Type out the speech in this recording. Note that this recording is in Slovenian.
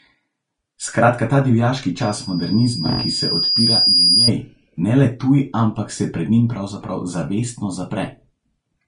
Skratka ta divjaški čas modernizma, ki se odpira, je njej ne le tuj, ampak se pred njim pravzaprav zavestno zapre.